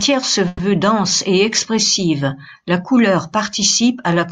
matière se veut dense et expressive, la couleur participe à la